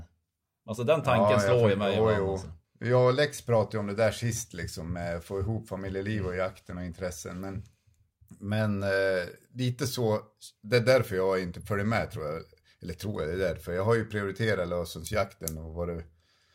Alltså den tanken slår ju mig ibland. Alltså. Jag och Lex pratade om det där sist, liksom, med få ihop familjeliv och mm. jakten och intressen. Men, men eh, lite så, det är därför jag inte följer med tror jag. Eller tror jag, det är därför. Jag har ju prioriterat lösensjakten och varit